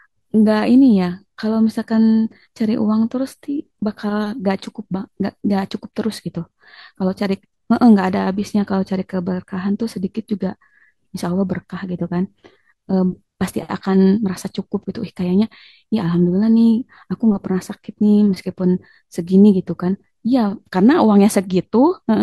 nggak ini ya kalau misalkan cari uang terus ti bakal nggak cukup ba- nggak nggak cukup terus gitu kalau cari eh, nggak ada habisnya kalau cari keberkahan tuh sedikit juga insya Allah berkah gitu kan Eh, pasti akan merasa cukup gitu ih kayaknya ya alhamdulillah nih aku nggak pernah sakit nih meskipun segini gitu kan Iya, karena uangnya segitu, eh,